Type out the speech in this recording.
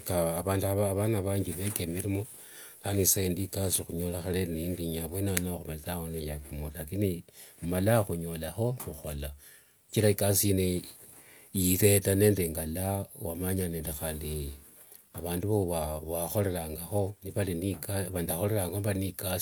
hweka avana vanji veeka mirimo lano isaindi ikasi hunyorehana ne indinyu, avwene ao nahuvenzaho nde chamgamoto lakini humala hunyolaho huhola, shichira ikasi ino iletsa nende ngalwa wamanyana nde handi avandu vova nindahorengaho ni vari ne ikasi